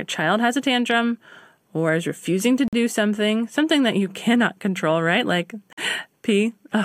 child has a tantrum or as refusing to do something, something that you cannot control, right? Like pee. Oh,